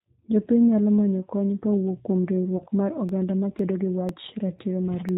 jopiny nayolo manyo kony ka owuok kuom riwruok mar oganda ma kedo ni wach ratiro mar